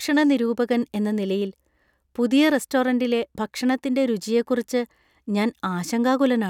ഭക്ഷണ നിരൂപകൻ എന്ന നിലയിൽ, പുതിയ റെസ്റ്റോറന്‍റിലെ ഭക്ഷണത്തിന്‍റെ രുചിയെക്കുറിച്ച് ഞാൻ ആശങ്കാകുലനാണ്.